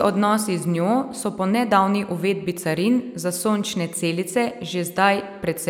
odnosi z njo so po nedavni uvedbi carin za sončne celice že zdaj precej